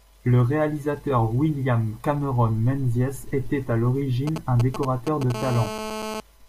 Le réalisateur William Cameron Menzies était à l'origine un décorateur de talent.